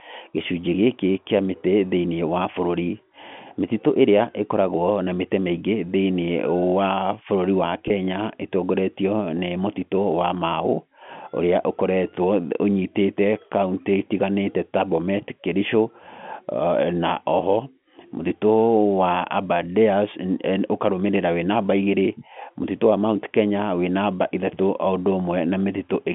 gĩcujĩ gĩkĩ thĩinĩ wa bũrũri. Mĩtitũ ĩrĩa ĩkoragwo na mĩtĩ mĩingĩ thĩinĩ wa bũrũri wa Kenya ĩtongoretio nĩ mũtitũ wa Mau ũrĩa ũkoretwo ũnyitĩte kaũntĩ itiganĩte ta Bomet, Kericho. Na oho mũtitũ wa Aberdares ũkarũmĩrĩra wĩ namba igĩrĩ, mũtitũ wa Mount Kenya wĩ namba ithatũ o hamwe na mĩtitũ